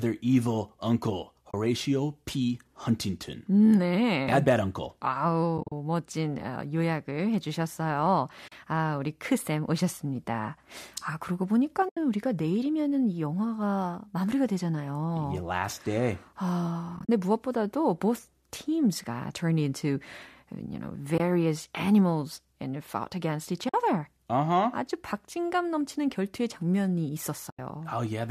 their evil uncle. Horatio P. Huntington. 네. Bad Bad Uncle. 아우, 멋진 요약을 해주셨어요. 아, 우리 크쌤 오셨습니다. 아, 그러고 보니까는 우리가 내일이면은 이 영화가 마무리가 되잖아요. The last day. 아, 근데 무엇보다도 both teams가 turned into, you know, various animals and fought against each other. Uh-huh. 아주 박진감 넘치는 결투의 장면이 있었어요. Oh yeah, they